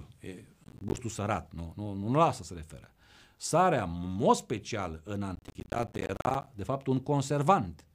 e, gustul sărat, nu, nu, nu la asta se referă. Sarea, în mod special în antichitate, era de fapt un conservant